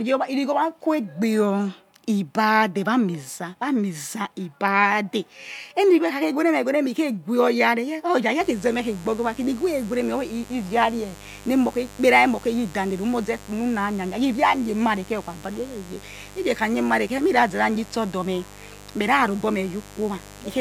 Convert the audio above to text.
ewana irigho wa kuegbeyor ibade wa mi za wa mi za he ba de eni righo ekhakh were meh weremeh he khehguwi oya meh yekhe zemeh kheh gbogi owa irigho reweremeh ivia ria nikpe ra moi khe yo damerumoze runa yaya yeh ivia yemarekhe meh ra zera ni itse odormeh meh ra ro oboh meh you ukuwi owa